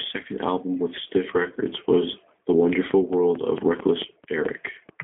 second album with Stiff Records was "The Wonderful World of Wreckless Eric".